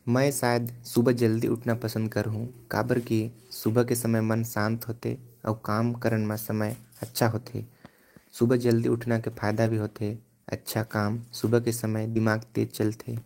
मैं सुबह जल्दी उठना पसंद करहु कहे कि सुबह मन शान्त होथे।